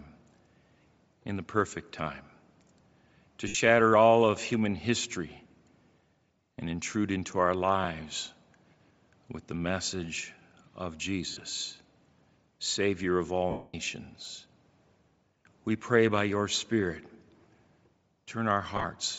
in the perfect time to shatter all of human history and intrude into our lives with the message of Jesus, Savior of all nations. We pray by your Spirit, turn our hearts